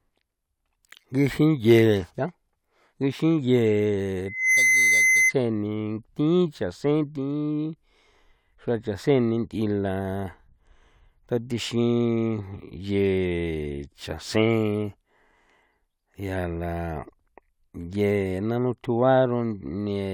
Ngijin ye ya ngijin ye tatsinga cha sen ni thin chasen thin jacha seni nth'i la tathixin ye chasen ya la ye nanu thugua rune